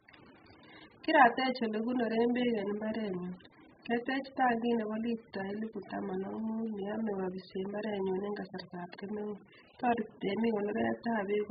Kiratech ole kikonoren peek en imbarenyu, kiatech tankit nebo lita elfu taman ak muut neyame apisen imbarenyu en kasartab kemeut, toroti temiik konoretab beek,